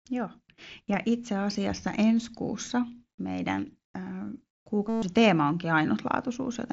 Joo. Ja itse asiassa ensi kuussa meidän äh, kuukausiteema onkin ainutlaatuisuus, joten